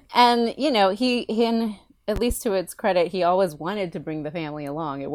and, you know, he, in at least to its credit, he always wanted to bring the family along. It